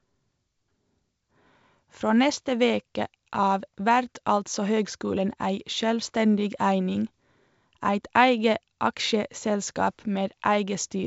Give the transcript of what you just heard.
Frå neste veke av vert altså høgskulen ei sjølvstendig eining, eit eige aksjeselskap med eige styre.